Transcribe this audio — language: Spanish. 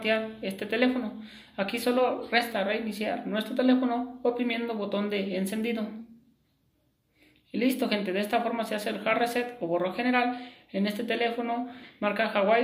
formatear este teléfono. Aquí solo resta reiniciar nuestro teléfono oprimiendo botón de encendido. Y listo gente, de esta forma se hace el hard reset o borro general en este teléfono marca Hawaii